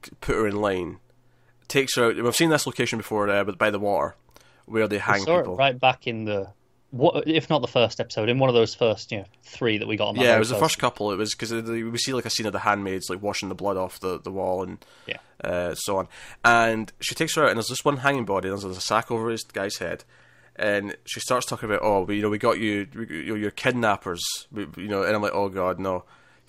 put her in line takes her out. We've seen this location before, uh, by the water, where they hang people. right back in the what, if not the first episode, in one of those first you know three that we got. On yeah, it was the first couple. It was because we see like a scene of the handmaids like washing the blood off the, the wall and yeah. uh, so on. And she takes her out, and there's this one hanging body, and there's a sack over his guy's head. And she starts talking about, oh, we, you know, we got you, we, you're kidnappers, we, you know, and I'm like, oh god, no,